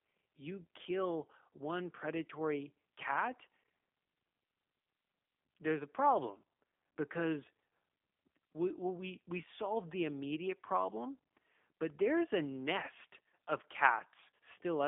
you kill one predatory cat, there's a problem because we, we, we solved the immediate problem, but there's a nest of cats still